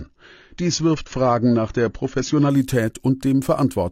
Dies wirft Fragen nach der Professionalität und dem